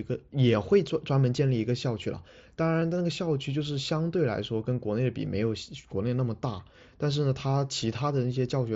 个，也会专专门建立一个校区了。当然，那个校区就是相对来说跟国内的比没有国内那么大，但是呢，它其他的那些教学